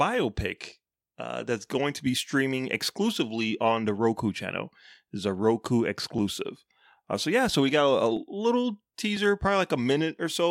biopic uh, that's going to be streaming exclusively on the Roku channel is a Roku exclusive. Uh, so yeah, so we got a, a, little teaser, probably like a minute or so,